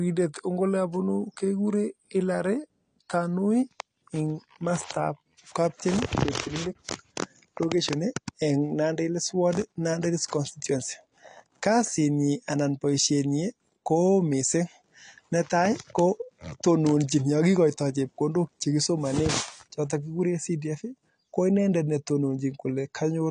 kekuree Hillary enga mastab kaptien cheptililik location eng nandi hills ward kasit nyii kotonochin yakikotoi chepkondok chekisomanee chotok kekuree CDF